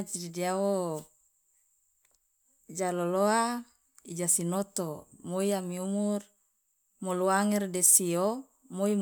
aji dodiawo ja lolowa ijasinoto moi ami umur mluangere de sio moi